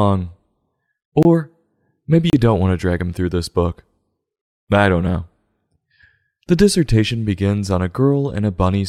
along. Or maybe you don't want to drag him through this book. I don't know. The dissertation begins on a girl and a bunny